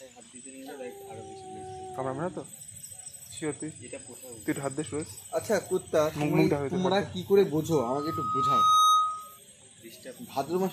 হাত দিতে নিয়ে যাবে আরো বেশি কামড়াবে না তো শিওর এটা পোষা তুই হাত দিয়ে শুয়েস আচ্ছা কুত্তা তোমরা কি করে বোঝো আমাকে একটু বোঝাও ভাদ্র মাসে